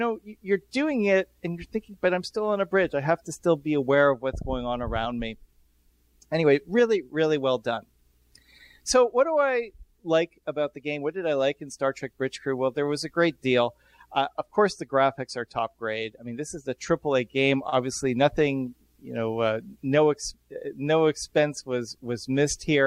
know you're doing it and you're thinking but i'm still on a bridge i have to still be aware of what's going on around me Anyway, really, really well done. So, what do I like about the game? What did I like in Star Trek Bridge Crew? Well, there was a great deal. Uh, of course, the graphics are top grade. I mean, this is a AAA game. Obviously, nothing, you know, uh, no ex- no expense was was missed here.